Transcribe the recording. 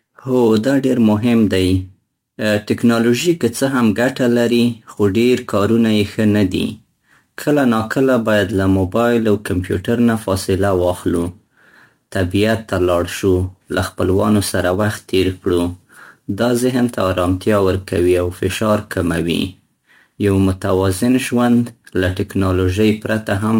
هو، دا ډېر مهم دی. ټیکنالوژي که څه هم ګټه لري، خو ډېر کارونه يې ښه نه دي. کله ناکله باید له موبایل او کمپیوټر نه فاصله واخلو. طبیعت ته لاړ شو، له خپلوانو سره وخت تیر کړو. دا ذهن ته ارامتیا ورکوي او فشار کموي. یو متوازن ژوند له ټېکنالوژۍ پرته هم